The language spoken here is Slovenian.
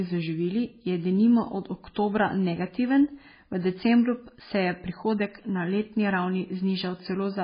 z živili je denimo od oktobra negativen, v decembru se je prihodek na letni ravni znižal celo za